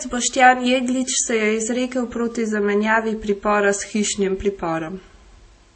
Boštjan Jeglič se je izrekel proti zamenjavi pripora s hišnim priporom.